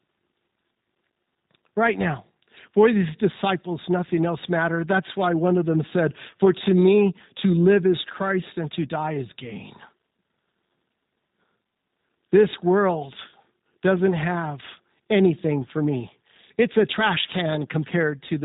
Right now. For these disciples, nothing else mattered. That's why one of them said, For to me, to live is Christ, and to die is gain. This world doesn't have anything for me. It's a trash can compared to the